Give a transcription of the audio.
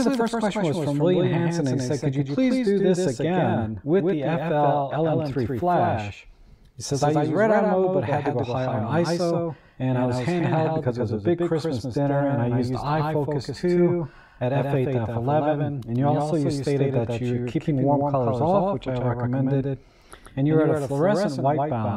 the first question was from William Hanson and he said, could you please do this again with the FL LM3 flash? He says, I use red eye mode but had to go high on ISO and I was handheld because it was a big Christmas dinner and I used iFocus 2 at f8 to f11 and you also you stated that you're keeping warm colors off which I recommended and you're at a fluorescent white